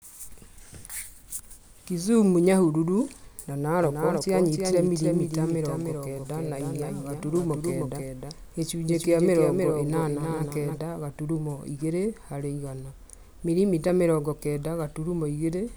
Kisumu, Nyahururu, na Narok cianyitire mirimita mĩrongo kenda na inya gaturumo kenda (gĩcunjĩ kĩa mĩrongo ĩnana na kenda gaturumo igĩrĩ harĩ igana), mirimita mĩrongo kenda gaturumo igĩrĩ